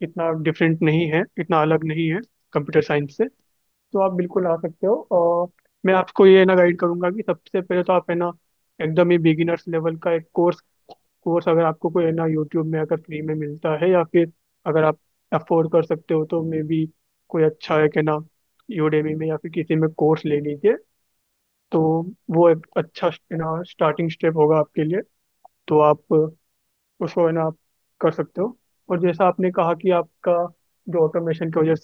इतना डिफरेंट नहीं है इतना अलग नहीं है कंप्यूटर साइंस से तो आप बिल्कुल आ सकते हो और मैं आपको ये ना गाइड करूंगा कि सबसे पहले तो आप है ना एकदम ही बिगिनर्स लेवल का एक कोर्स कोर्स अगर आपको कोई है ना यूट्यूब में अगर फ्री में मिलता है या फिर अगर आप अफोर्ड कर सकते हो तो मे बी कोई अच्छा है कि ना यूडेमी में या फिर किसी में कोर्स ले लीजिए तो वो एक अच्छा है ना स्टार्टिंग स्टेप होगा आपके लिए तो आप उसको है ना आप कर सकते हो और जैसा आपने कहा कि आपका जो ऑटोमेशन की वजह